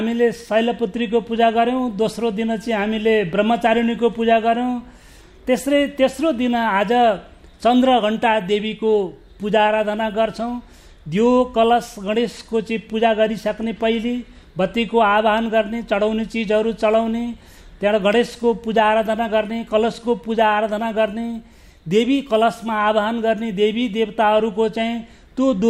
हामीले शैलपुत्रीको पूजा गऱ्यौँ दोस्रो दिन चाहिँ हामीले ब्रह्मचारिणीको पूजा गऱ्यौँ त्यसरी तेस्रो दिन आज चन्द्रघण्टा देवीको पूजा आराधना गर्छौँ दियो कलश गणेशको चाहिँ पूजा गरिसक्ने पहिले बत्तीको आह्वान गर्ने चढाउने चिजहरू चढाउने त्यहाँबाट गणेशको पूजा आराधना गर्ने कलशको पूजा आराधना गर्ने देवी कलशमा आह्वान गर्ने देवी देवताहरूको चाहिँ त्यो